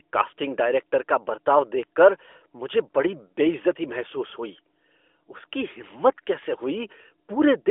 casting director का बर्ताव देखकर मुझे बड़ी बेइज़्ज़ती महसूस हुई, उसकी हिम्मत कैसे हुई पूरे दिन